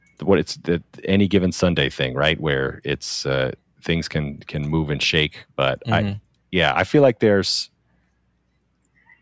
What it's the any given Sunday thing, right? Where it's uh, things can can move and shake. But mm-hmm. I, yeah, I feel like there's.